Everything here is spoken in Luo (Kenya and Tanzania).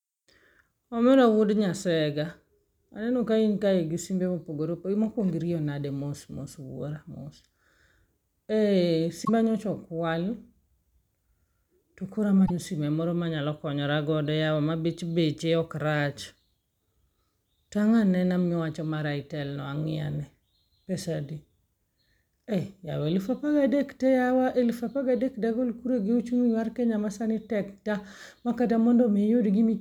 Omera wuod nyasega, aneno ka in kae gi simbe mopogore opogore. Mokwongo iriyo nade mos mos wuora, mos. Ee simba nyochokwal, to koro amanyo sime moro manyalo konyora godo yawa ma bet beche ok rach. Tang' anena miwacho mar Itel no ang'i ane, pesa adi? Eh, yawa elufapagadek te yawa elufapagadek dagol kure gi uchumi mar Kenya ma sani tek ta. Makata mondo mi iyud gimikete